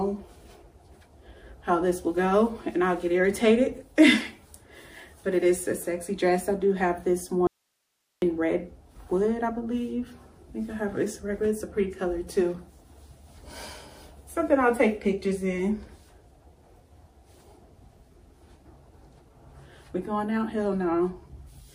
how this will go and I'll get irritated. but it is a sexy dress. I do have this one in red wood, I believe. I think I have it's red, it's a pretty color too something I'll take pictures in. We're going downhill now.